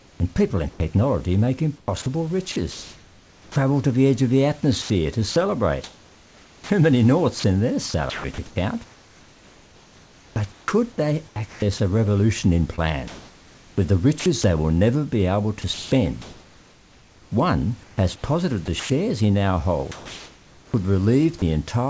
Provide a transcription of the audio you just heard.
and people in technology make impossible riches. Travel to the edge of the atmosphere to celebrate. Too many noughts in their salary to count. But could they access a revolution in plan with the riches they will never be able to spend? One has posited the shares he now holds could relieve the entire